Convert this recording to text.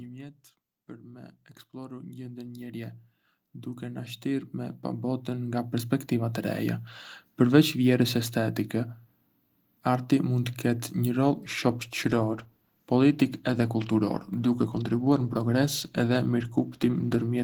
mjet për me eksploru gjendjen njëríe, duke na shtyrë me pa botën nga perspektiva të reja. Përveç vlerës estetike, arti mund të ketë një rol shoçëror, politik edhe kulturor, duke kontribuar në progres edhe mirëkuptim ndërmjet